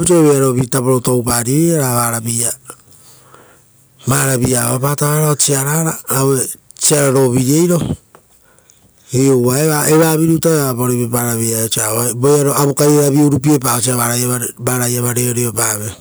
osio evoarovi tapo toupari ra varavi-ia avapata varao siarara. Siara rovirieiro. Iu uva eva virutua eva oapa ruipaparaveira osiora avukai raravi urupiepa osia varaiava reorepave